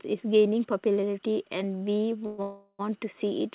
is gaining popularity and we want to see it